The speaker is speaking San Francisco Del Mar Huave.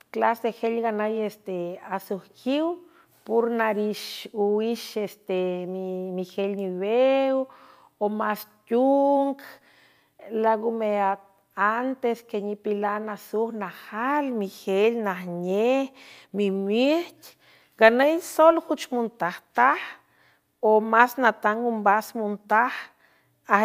clás dejel nganüy este asuijquiw pur narix owix este mijel niwew o mastung langome antes que nipilan asoj najael mijel najnej mimiq nganüy soel cuch montajtaj o más natang ombas montaj